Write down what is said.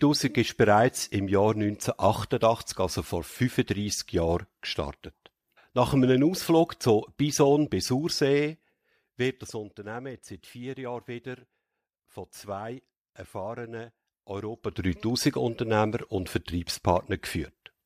3000 ist bereits im Jahr 1988, also vor 35 Jahren, gestartet. Nach einem Ausflug zu Bison bis Ursee wird das Unternehmen jetzt seit vier Jahren wieder von zwei erfahrenen Europa 3000 Unternehmern und Vertriebspartnern geführt.